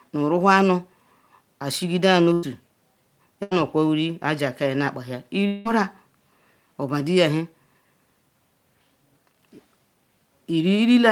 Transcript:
nu ruwhor anu ashigida nu otu yanu okwokwo wuri ajiakayi na kpaya izi-erihurua obedu ewhi iri irila